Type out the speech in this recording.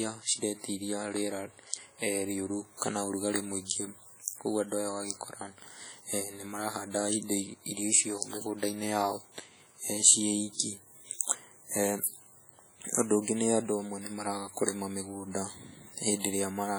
ciretiria rĩera rĩũru kana ũrugarĩ mũingĩ, ũguo andũ aya ũgagĩkora nĩ marahanda indo irio icio mĩgũnda-inĩ yao ciĩiki, ũndũ ũngĩ andũ amwe nĩ maraga kũrĩma mĩgũnda hĩndĩ ĩrĩa